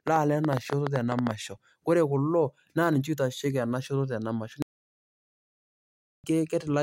na lenashoto tena masho. Kore kulo, na ninche oitasheki enashoto tena masho. Ketilakini